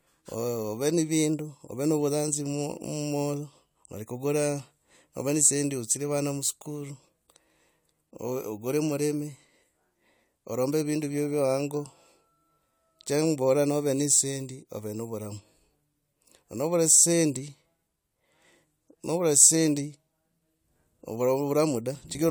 ov ni vindu. ov novuranzi mu mumwoyo olikugura. ov ne dzisendi odzine vana muskulu. oo. okure mulimi. orombo vindo vyovyo hango. chemboraa ov ne dzisendi ov novuramu. Novura dzisendi. novura dzisendi ovura vuramu da chigira